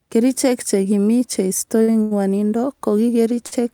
Kericheek che kimii cheistoi ngwanindo koki kerchek